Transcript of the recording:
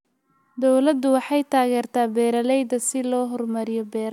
Dawladdu waxay taageertaa beeralayda si loo horumariyo